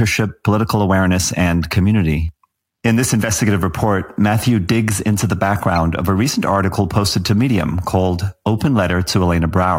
mentorship, political awareness, and community. In this investigative report, Matthew digs into the background of a recent article posted to Medium called Open Letter to Elena Brower.